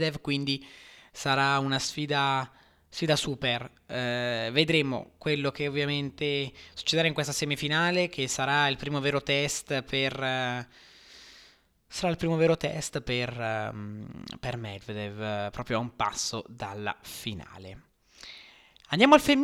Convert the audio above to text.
quindi sarà una sfida, sfida super. Eh, vedremo quello che ovviamente succederà in questa semifinale, che sarà il primo vero test per... Eh, sarà il primo vero test per, eh, per Medvedev, eh, proprio a un passo dalla finale. Andiamo al